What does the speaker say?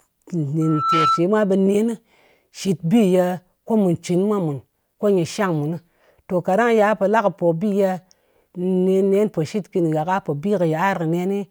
nɗin ter ce mwa, ɓe nen shɨt bi ye ko mù cɨn mwa mùn, ko nyɨ shang mùnɨ. To kaɗang ya po la kɨ po bi ye, nen nen po shɨt kɨnɨ gha ka pò bi kɨ yɨar kɨ nenɨ,